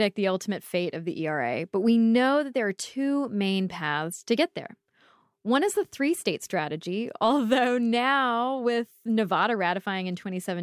the ultimate fate of the ERA, but we know that there are two main paths to get there. One is the three state strategy, although now with Nevada ratifying in 2017